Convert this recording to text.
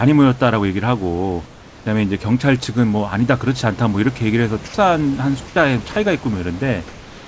많이 모였다라고 얘기를 하고 그다음에 이제 경찰 측은 뭐 아니다 그렇지 않다 뭐 이렇게 얘기를 해서 추산한 숫자에 차이가 있고 뭐 이런데